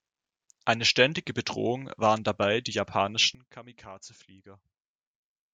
Eine ständige Bedrohung waren dabei die japanischen „Kamikaze-Flieger“.